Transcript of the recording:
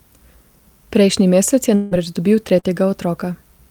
Prejšnji mesec je namreč dobil tretjega otroka.